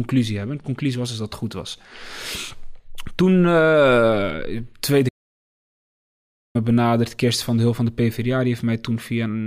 conclusie hebben. conclusie was dus dat het goed was. Toen de eh, Tweede me benaderd. Kerst van de Hul van de PvdA. Die heeft mij toen via een